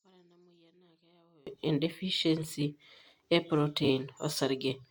ore ena moyian na keyau edeficiency e protein osarge